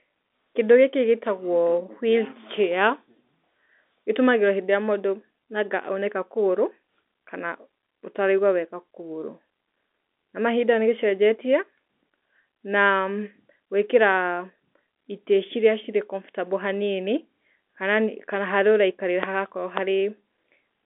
Kĩndũ gĩkĩ gĩtagwo wheel chair. Itũmagĩrwo hĩndĩ ĩrĩa mũndũ anga aunĩka kũgũrũ kana ataraigwa wega kũgũrũ. Kwa mahĩnda nĩgĩcenjetie na gwĩkĩra itĩ ciria cirĩ comfortable hanini kana ana haria ũraikarĩra hagaorwo har